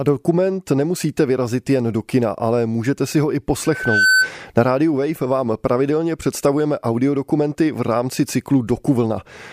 dokument nemusíte vyrazit jen do kina, ale můžete si ho i poslechnout. Na rádiu Wave vám pravidelně představujeme audiodokumenty v rámci cyklu Dokuvlna.